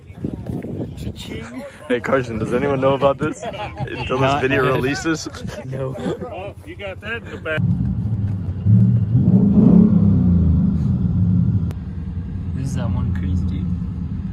hey Carson, does anyone know about this until this video releases? No. You got that in the back. is that one crazy dude.